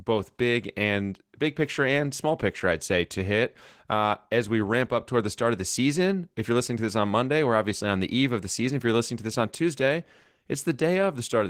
both big and big picture and small picture, I'd say, to hit uh, as we ramp up toward the start of the season. If you're listening to this on Monday, we're obviously on the eve of the season. If you're listening to this on Tuesday, it's the day of the start of